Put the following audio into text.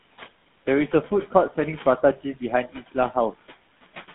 there is a food court selling prata cheese behind Isla house